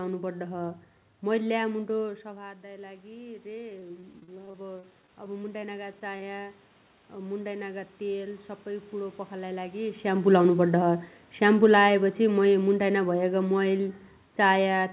लाउनो पड्डो छ । मैल्ल्या मुन्टो सफा अद्दाइ लागि रे अब मुन्टाइनागा चाया मुन्टाइनागा तेल सप्पै पुणो पखाल्लाइ लागि स्याम्पु लाउनो पड्डोछ । स्याम्पु लाएपछी मय-मुन्टाइनागो मैल चाया